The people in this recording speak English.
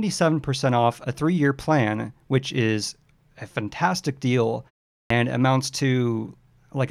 77% off a three-year plan, which is a fantastic deal and amounts to like